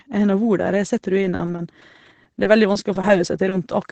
Jeg har nå vore der, jeg har sett ruinene, men det er veldig vanskelig å få hodet sitt i rundt